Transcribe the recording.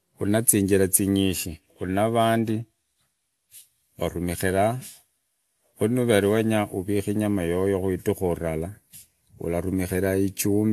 kuri na zinjira singishi, kuri na vandi varamikira, kuri nuvere wenya kurika inyama yoyo kuridiku rlala urarumıkıra ijumbi